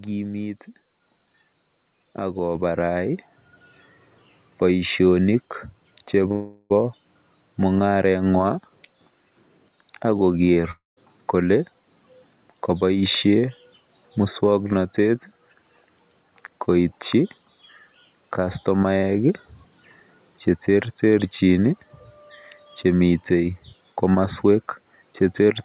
kekimit akobarai Baishonik chebomungarenwan agoger Kole kebaishen muswaknatet koityin kastomaek cheterterchin Chemiten kamaswek